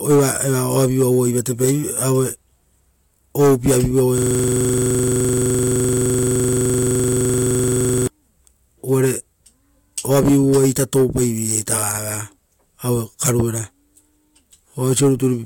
oisio o upiavivuavuvai uvare oavivuavuvaita toupaiveira va eva aue karuvera, uva oisio rutu